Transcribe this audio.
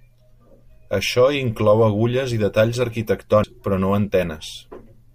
Això inclou agulles i detalls arquitectònics, però no antenes.